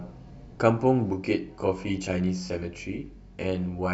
Kampong Bukit Coffee Chinese Cemetery and White